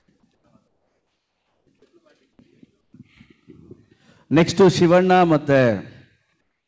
next Shivanna ಮತ್ತು